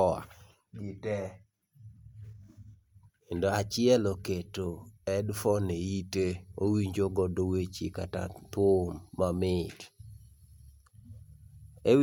gitee. Kendo achiel oketo hedfon e ite owinjogodo weche kata thum mamit. Ewi